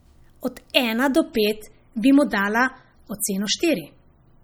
Od ena do pet bi mu dala oceno štiri.